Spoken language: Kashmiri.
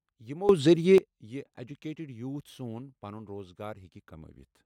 یِمو ذٔریعہٕ یہِ اٮ۪جوکیٹڈ یوٗتھ سون پنُن روزگار ہٮ۪کہِ کمٲیِتھ ۔